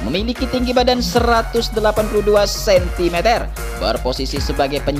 Memiliki tinggi badan 182 cm Berposisi sebagai